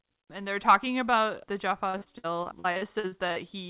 And they're talking about the Jaffa still. Laius says that he